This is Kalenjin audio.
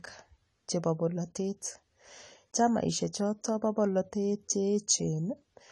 chepo polotet chamaishek choto po polotet cheechen